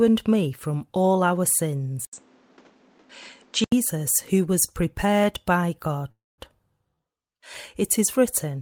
and me from all our sins. Jesus, who was prepared by God. It is written,